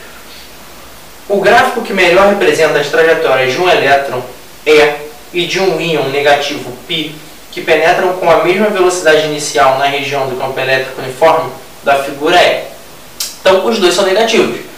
O gráfico que melhor representa as trajetórias de um elétron E é, e de um íon negativo π que penetram com a mesma velocidade inicial na região do campo elétrico uniforme da figura E. É. Então, os dois são negativos.